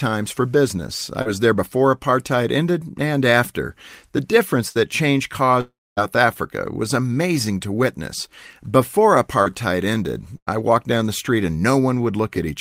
times for business. I was there before apartheid ended and after. The difference that change caused South Africa was amazing to witness. Before apartheid ended, I walked down the street and no one would look at each